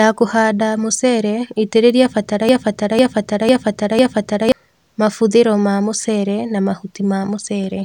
ya kũhanda mũcere, itĩrĩlia batalaitha mabuthĩro ma mũcere na mahuti ma mucere